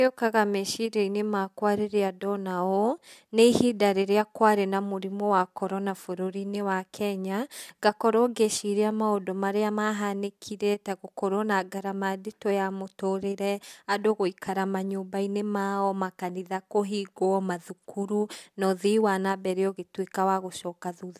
gĩũkaga meciria-inĩ makwa rĩrĩa ndona ũũ nĩ ihinda rĩrĩa kwarĩ na mũrimũ wa Corona bũrũri-inĩ wa Kenya, ngakorwo ngĩciria maũndũ marĩa mahanĩkire ta gũkorwo na ngarama nditũ ya mũtũrĩre, andũ gũikara manyũmba-inĩ mao, makanitha kũhingwo, mathukuru na ũthii na na mbere ũgĩtuĩka wa gũcoka thutha